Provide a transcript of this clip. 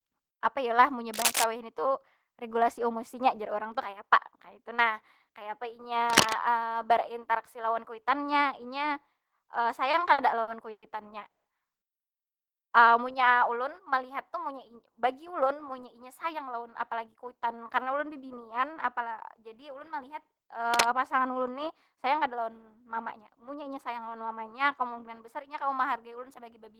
Apa yu lah? Munnya bahasa wahini tu regulasi emosinya, jar urang tu kayapa? Kaytu nah. Kayapa inya barinteraksi lawan kuitannya? Inya saya kada lawan kuitannya? munnya ulun, malihat tu munnya bagi ulun, munnya inya sayang lawan, apalagi kuitan, karna ulun ni binian, apa jadi ulun malihat pasangan ulun ni sayang kada lawan mamanya? Munnya inya sayang lawan mamanya, kemungkinan besar inya kawa mahargai ulun sabagai